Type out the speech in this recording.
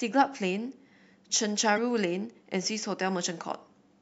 Siglap Plain Chencharu Lane and Swissotel Merchant Court